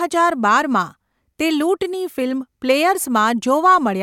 હજાર બારમાં, તે લૂંટની ફિલ્મ 'પ્લેયર્સ'માં જોવા મળ્યા